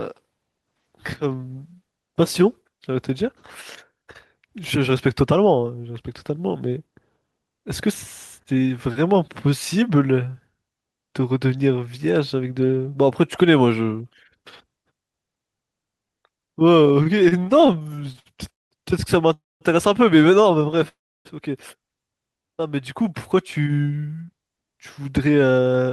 Comme... Passion, j'allais te dire. Je, je respecte totalement, hein, je respecte totalement, mais est-ce que c'est vraiment possible de redevenir vierge avec de... Bon, après, tu connais, moi, je... Ouais, ok, non, mais peut- peut-être que ça m'intéresse un peu, mais, mais non, mais bref, ok. Non, mais du coup, pourquoi tu... Tu voudrais euh,